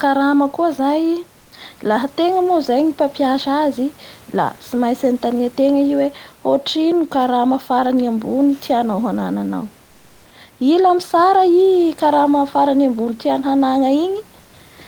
karama koa zay laha ategna moa zay ny mampiasa azy la tsy maintsy anotanianao io hoe hoatrino ny karama farany ambony tianao hanana, i la mitsara i karama farany ambony tiany hanana igny